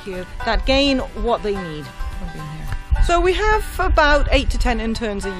here that gain what they need. So we have about eight to ten interns a